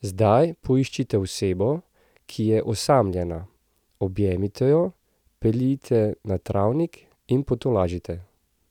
Zdaj poiščite osebo, ki je osamljena, objemite jo, peljite na travnik in potolažite.